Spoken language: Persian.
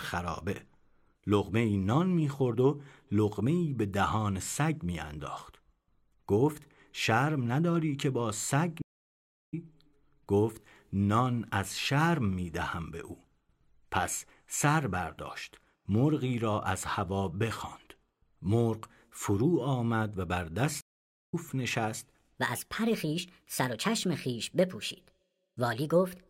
خرابه لغمه ای نان میخورد و لغمه ای به دهان سگ میانداخت. گفت شرم نداری که با سگ خوری؟ گفت نان از شرم میدهم به او. پس سر برداشت مرغی را از هوا بخواند. مرغ فرو آمد و بر دست معروف نشست و از پر خیش سر و چشم خیش بپوشید. والی گفت